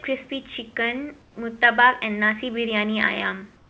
Crispy Spring Chicken murtabak and Nasi Briyani ayam